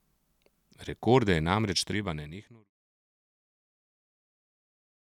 Rekorde je namreč treba nenehno rušiti, nič drugače pa ne bo z mojim dosežkom.